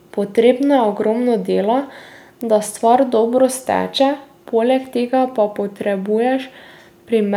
Potrebno je ogromno dela, da stvar dobro steče, poleg tega pa potrebuješ